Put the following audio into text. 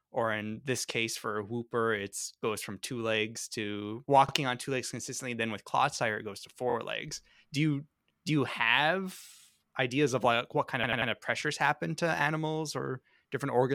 or in this case for a Wooper it goes from two legs to walking on two legs consistently then with Clodsire it goes to four legs do you do you have ideas of like what kind of pressures happen to animals or different